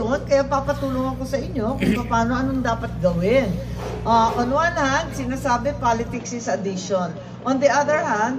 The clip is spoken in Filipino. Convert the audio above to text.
yun, kaya papatulungan ko sa inyo kung paano anong dapat gawin. Uh, on one hand, sinasabi politics is addition. On the other hand,